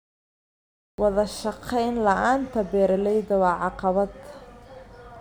Wadashaqeyn la'aanta beeralayda waa caqabad.